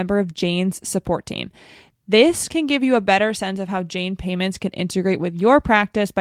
member of Jane's support team. This can give you a better sense of how Jane Payments can integrate with your practice by